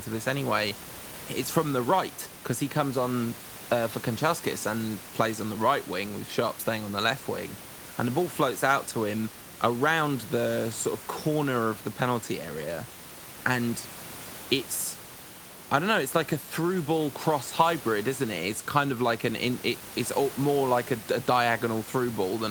to this anyway, it's from the right because he comes on uh, for Kanchelskis and plays on the right wing with Sharpe staying on the left wing. And the ball floats out to him around the sort of corner of the penalty area. And it's, I don't know, it's like a through ball cross hybrid, isn't it? It's kind of like an, in, it, it's more like a, a diagonal through ball than